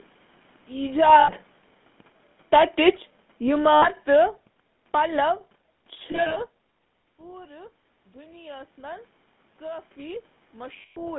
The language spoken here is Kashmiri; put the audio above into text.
مہارت سان تشکیل دینس پیٹھ مبنی بیان کرتھ یم جدید ہیلینزمک اکھ عالمگیر روح چِھ بناوان۔